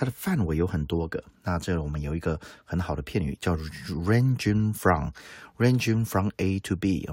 的范围有很多个。那这我们有一个很好的片语叫 ranging from ranging from A to B。